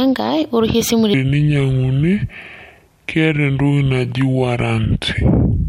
enkae, ore oshi esimu teneinyang'uni, keeta entoki naji warranty.